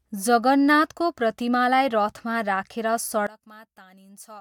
जगन्नाथको प्रतिमालाई रथमा राखेर सडकमा तानिन्छ।